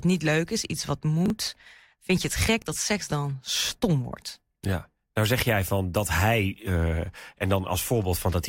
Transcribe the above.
niet leuk is, iets wat moet, vind je het gek dat seks dan stom wordt? Ja. Nou zeg jij van dat hij, eh, en dan als voorbeeld van dat